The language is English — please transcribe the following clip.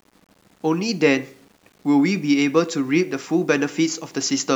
only then will we be able to reap the full benefits of the system